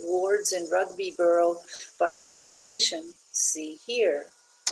wards in Rugby borough by population see here.